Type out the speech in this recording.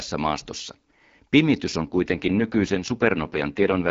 tässä maastossa. Pimitys on kuitenkin nykyisen supernopean tiedonvälityksen